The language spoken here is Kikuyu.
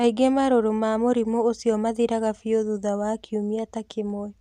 Kaingĩ marũrũ ma mũrimũ ũcio mathiraga biũ thutha wa kiumia ta kĩmwe.